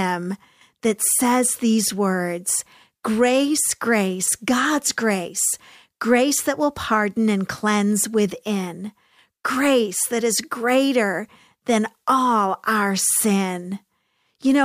hymn that says these words Grace, grace, God's grace, grace that will pardon and cleanse within, grace that is greater than all our sin. You know,